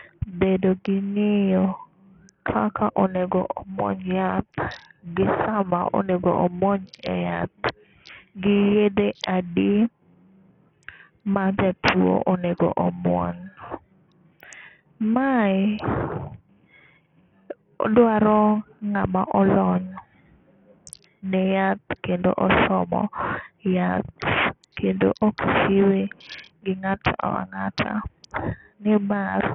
bedo gi ng'eyo kaka onego omuony yath gi sama onego omuony e yath gi yedhe adi ma jatuo onego omuony. Mae dwaro ng'ama olony ne yath kendo osomo yath kendo ok chiwe gi ng'ato ang'ata nimar